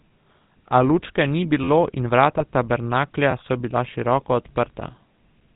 A lučke ni bilo in vrata tabernaklja so bila široko odprta.